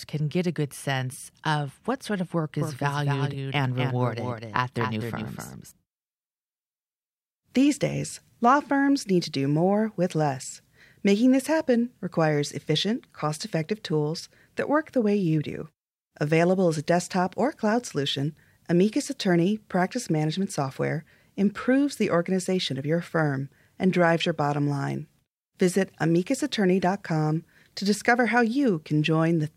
can get a good sense of what sort of work is valued and rewarded at their new firms. These days, law firms need to do more with less. Making this happen requires efficient, cost effective tools that work the way you do. Available as a desktop or cloud solution, Amicus Attorney practice management software improves the organization of your firm and drives your bottom line. Visit amicusattorney.com to discover how you can join the